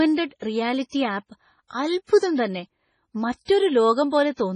Augmented reality app അദ്ഭുതം തന്നെ. മറ്റൊരു ലോകം പോലെ